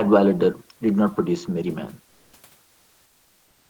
Cadwalader did not produce Merryman.